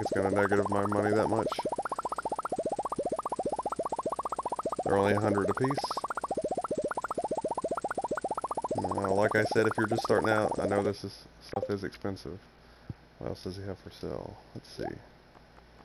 it's going to negative my money that much. They're only 100 apiece. Now, hmm, like I said, if you're just starting out, I know this is, stuff is expensive. What else does he have for sale? Let's see.